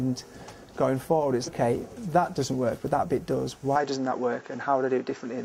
And going forward, it's okay, that doesn't work, but that bit does. Why doesn't that work, and how would I do it differently in